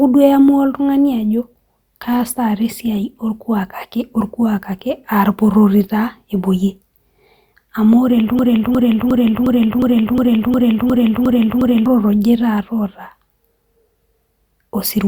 duo eyamua oltungani ajo kaas taata esiai olkuaak ake olkuuaka ake aa irporori taa. epuoyie. amu ore iltunganak orporor oje taata oota. osirua